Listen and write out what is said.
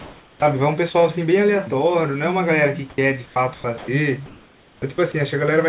Sabe? Vai um pessoal assim, bem aleatório, não é uma galera que quer de fato fazer. Então, tipo assim, acho que a galera vai